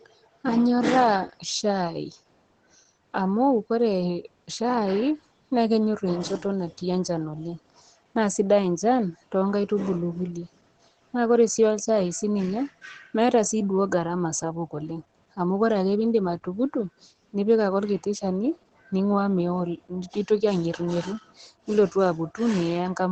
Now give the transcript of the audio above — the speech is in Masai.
Kanyoraa shai amu ore nye shai na kenyo enchoto natii enchan oleng ,na kaisidai enchan toonkaitubulu ,na ore sii orshai meeta si duo garama sapuk oleng amu ore ake peidim atukurtu nipik are orkiti shani ninguo meo nitoki agerungeru nilotu aputu niya